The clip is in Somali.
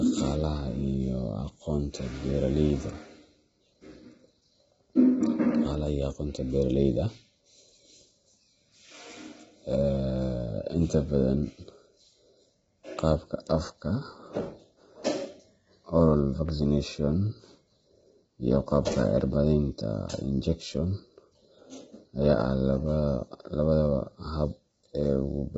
dhaqaalaha iyo aqoonta beeraleyda digaagga. Inta badan, qaabka afka oral vaccination iyo qaabka cirbadeynta injection ayaa ah labada hab ee ugu